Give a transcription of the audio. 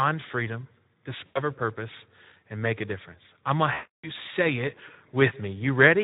find freedom, discover purpose, and make a difference. I'm going to say it with me. You ready?